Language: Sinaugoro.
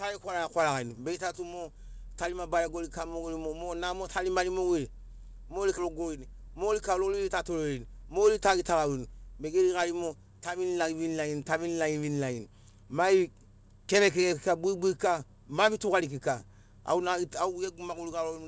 talai kwarega kwaregarini be gita tum o tarima baregori kika mogeri mogo namo tarima mogeri mogeri kika rogorini mogeri kika roriri ta torerini mogeri tagitgaurini be geri gari mo tavinilaivinilaini mai kevekeve kik buibui kika ma vitugari kika au gegu maguri garori